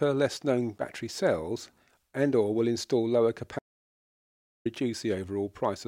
less known battery cells and or will install lower capacity reduce the overall price of